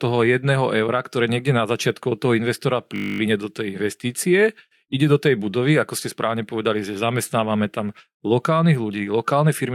toho jedného eura, ktoré niekde na začiatku od toho investora plyne do tej investície ide do tej budovy, ako ste správne povedali, že zamestnávame tam lokálnych ľudí, lokálne firmy